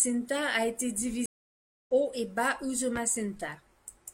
a été divisé Haut et Bas Usumacinta.